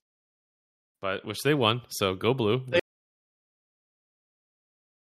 but which they won. So go blue. They,